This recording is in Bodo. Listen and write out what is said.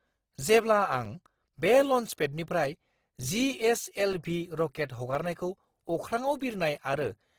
जेब्ला आं बे ल'न्सपेडनिफ्राय जी.एस.एल.भी. रकेट हगारनायखौ अख्राङाव बिरनाय आरो